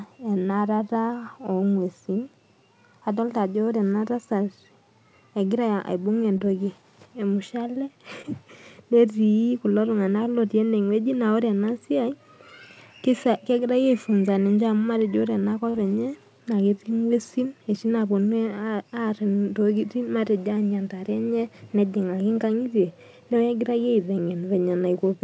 enarata ongwesi adol ajo ore enasiai na kegirai aifunza ninche amu ore enakop enye na ketii ngwesi etii naponu anya ndarre enye neaku kegirai aliki eniko